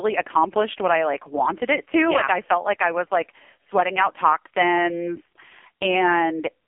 accomplished what I like wanted it to. Yeah. Like I felt like I was like sweating out toxins and